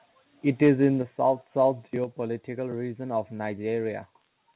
It is in the South-South geo-political region of Nigeria.